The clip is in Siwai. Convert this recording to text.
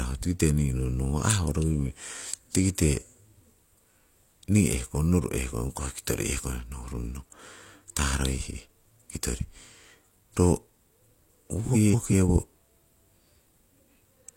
mirahu, tikite ningii nohunnong ho aii oh roki mi'nomirong. Tikite mi'norung ong koh kitori ehkon nohurunnong, torohihe kitori, ro woki yii yewoi